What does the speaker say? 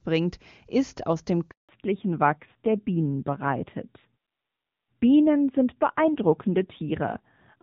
bringt, ist aus dem köstlichen Wachs der Bienen bereitet. Bienen sind beeindruckende Tiere,